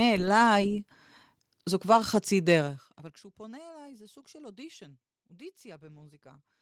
אליי, זו כבר חצי דרך. אבל כשהוא פונה אליי, זה סוג של אודישן, אודיציה במוזיקה.